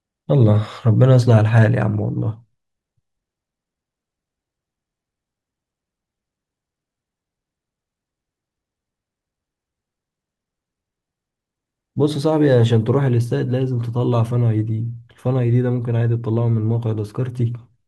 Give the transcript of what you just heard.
يلا ربنا يصلح الحال يا عم والله بص يا صاحبي عشان تروح الاستاد لازم تطلع فان اي دي الفان اي دي ده ممكن عادي تطلعه من موقع تذكرتي